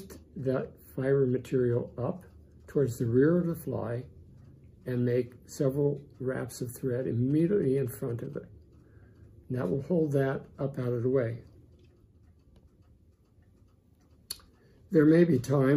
that fiber material up towards the rear of the fly and make several wraps of thread immediately in front of it. And that will hold that up out of the way. There may be times